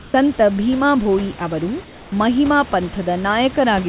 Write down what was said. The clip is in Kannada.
ಸಂತ ಭೀಮಾ ಭೋಯಿ ಅವರು ಮಹಿಮಾ ಪಂಥದ ನಾಯಕರಾಗಿದ್ದರು.